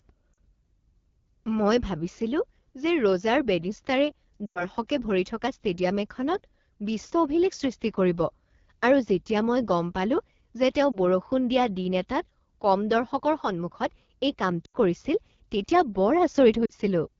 মই ভাবিছিলো যে ৰ'জাৰ বেনিষ্টাৰে দৰ্শকেৰে ভৰি থকা ষ্টেডিয়াম এখনত বিশ্ব অভিলেখ সৃষ্টি কৰিব আৰু যেতিয়া মই গম পালোঁ যে তেওঁ বৰষুণ দিয়া দিন এটাত কম দৰ্শকৰ সন্মুখত এই কামটো কৰিছিল তেতিয়া বৰ আচৰিত হৈছিলোঁ।